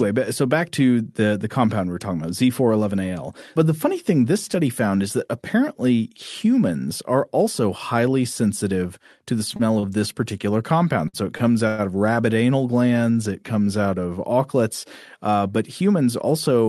so back to the, the compound we are talking about, Z411AL. But the funny thing this study found is that apparently humans are also highly sensitive to the smell of this particular compound. So it comes out of rabbit anal glands, it comes out of auklets, uh, but humans also